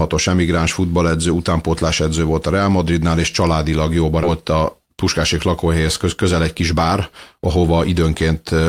emigráns futballedző, utánpótlás edző volt a Real Madridnál, és családilag jó volt a Puskásék lakóhelyhez köz, közel egy kis bár, ahova időnként